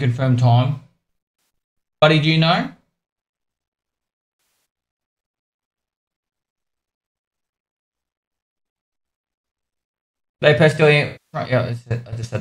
confirmed time. Buddy, do you know? They personally, Yeah, I just said